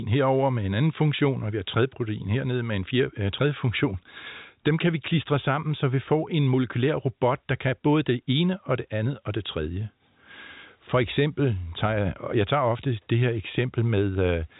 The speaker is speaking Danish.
herover med en anden funktion, og vi har et tredje protein hernede med en fjerde, øh, tredje funktion. Dem kan vi klistre sammen, så vi får en molekylær robot, der kan både det ene og det andet og det tredje. For eksempel tager jeg, og jeg tager ofte det her eksempel med øh,